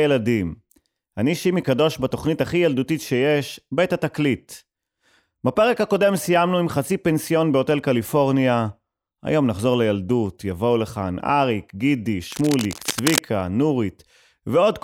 ילדים. אני שימי קדוש בתוכנית הכי ילדותית שיש, בית התקליט. בפרק הקודם סיימנו עם חצי פנסיון בהוטל קליפורניה. היום נחזור לילדות, יבואו לכאן אריק, גידי, שמוליק, צביקה, נורית, ועוד